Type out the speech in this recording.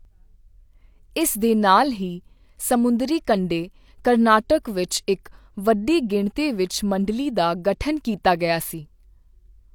ਇਸ ਦੇ ਨਾਲ ਹੀ, ਸਮੁੰਦਰੀ ਕੰਢੇ, ਕਰਨਾਟਕ ਵਿੱਚ ਇੱਕ ਵੱਡੀ ਗਿਣਤੀ ਵਿੱਚ ਮੰਡਲੀ ਦਾ ਗਠਨ ਕੀਤਾ ਗਿਆ ਸੀ।